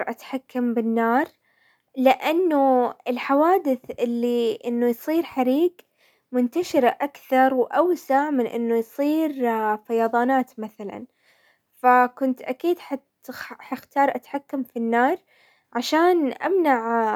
اتحكم بالنار، لانه الحوادث اللي انه يصير حريق منتشرة اكثر واوسع من انه يصير فيضانات مثلا، فكنت اكيد ح-ختار اتحكم في النار عشان امنع